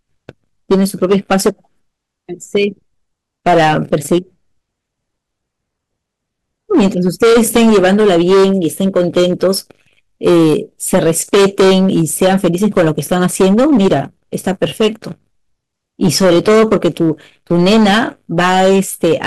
Tiene su propio espacio para hacer- para perseguir. Mientras ustedes estén llevándola bien y estén contentos, eh, se respeten y sean felices con lo que están haciendo, mira, está perfecto. Y sobre todo porque tu, tu nena va a este,